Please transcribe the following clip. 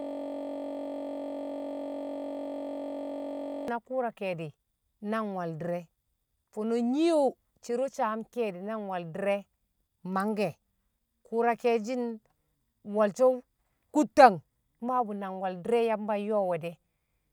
na ki̱rṵra ke̱e̱di̱ nang we̱l di̱re̱ fo̱no̱ nyi̱ye̱ wṵ cero saam ke̱e̱di̱ nang we̱l di̱re̱ mange ke kṵṵra ke̱nshi̱n wo̱l sho̱ kuttang mmaabṵ nang we̱l di̱re̱ yamba nyo̱o̱we̱ de̱,